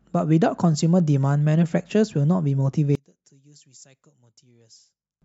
but without consumer demand manufacturers will not be motivated to use recycled materials